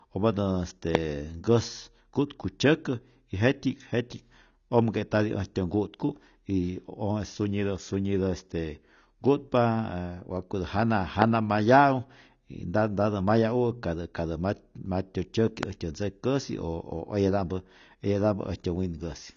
ompatä este nkäs ku'tkutzyäkä y jetyji'k jetyji'k omke'tati äjtyä nku'tku', y oo sunyitä sunyitä este ku'tpa ee wa'kutä jana jana maya'u y nta ntatä maya'u'äk katä katä ma ma tyotzyäki' äjtyä ntzek'käsi o o eyata'mpä eyata'mpä äjtyä winkäsi.